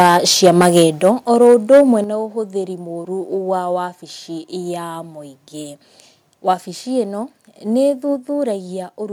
cia magendo, oro ũndũ ũmwe na ũhũthĩri mũru wa wabici ya mwĩingĩ, wabici ĩno nĩ ĩthuthuragia